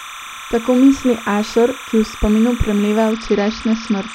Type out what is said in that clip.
Tako misli Ašer, ki v spominu premleva včerajšnje smrti.